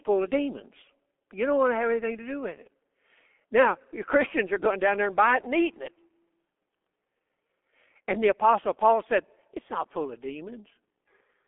full of demons. You don't want to have anything to do with it. Now, Christians are going down there and buying it and eating it. And the Apostle Paul said, It's not full of demons.